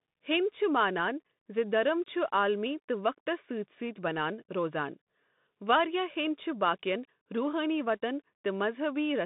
ہہیٚنٛدۍ چھِ مانان زِ دھرم چھ عالمی تہٕ وقتس سِۭتۍ سۭتۍ بنان روزان ، وارِیاہ ہیٚنٛدۍ چھِ باقین روٗحٲنی وتن تہٕ مزہبی